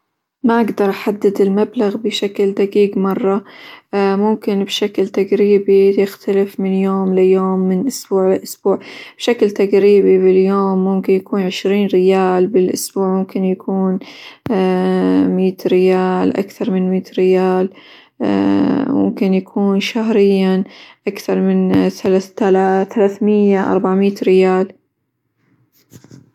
ما أقدر أحدد المبلغ بشكل دقيق مرة، ممكن بشكل تقريبي ليختلف من يوم ليوم، من أسبوع لأسبوع، بشكل تقريبي باليوم ممكن يكون عشرين ريال، بالأسبوع ممكن يكون مية ريال، أكثر من مية ريال، ممكن يكون شهريًا أكثر من ثلاث -ألاف- مية، أربعة مية ريال.